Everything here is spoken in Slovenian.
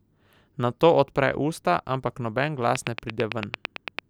Nato odpre usta, ampak noben glas ne pride ven.